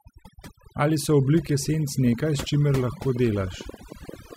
Ali so oblike senc nekaj, s čimer lahko delaš?